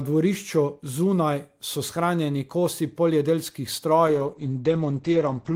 dvorišču, zunaj, so shranjeni kosi poljedelskih strojev in demontiran